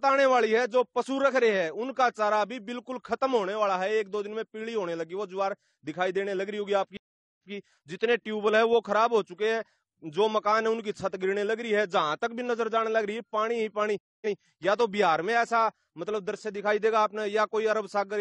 आने वाली है जो पशु रख रहे हैं उनका चारा अभी बिल्कुल खत्म होने वाला है एक दो दिन में पीली होने लगी वो ज्वार दिखाई देने लग रही होगी आपकी जितने ट्यूबवेल है वो खराब हो चुके हैं जो मकान है उनकी छत गिरने लग रही है जहां तक भी नजर जाने लग रही है पानी ही पानी या तो बिहार में ऐसा मतलब दृश्य दिखाई देगा आपने या कोई अरब सागर